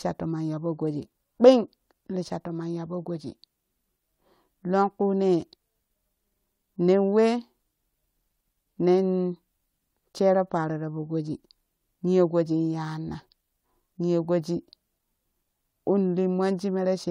sha tomon yapo goji kping neri shatoman yapo goji longkune nenwe nen shero paro ra po goji niyo gojin yanna niyo goji unlummon shi mere